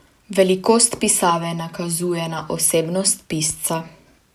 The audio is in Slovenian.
Velikost pisave nakazuje na osebnost pisca.